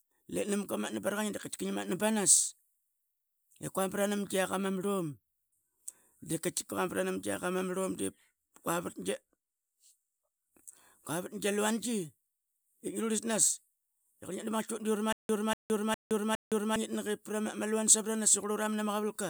Lep nam ga qa matna ba ngi da katkika ngi matna banas. I qua bra nam gia qam ama marlom qua vat gia luangi ip ngia rurlisnas. Qarl ngia drlam i urai mali qlaingit nak i pra ma luan ip savaranas i qrlura mana ma